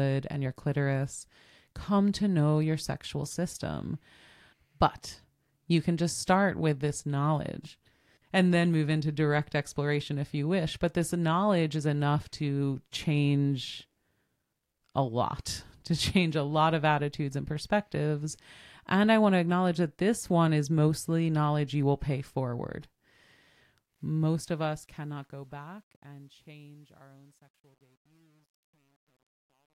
and your clitoris come to know your sexual system. But you can just start with this knowledge and then move into direct exploration if you wish. But this knowledge is enough to change a lot, to change a lot of attitudes and perspectives. And I want to acknowledge that this one is mostly knowledge you will pay forward. Most of us cannot go back and change our own sexual debuts, change how we thought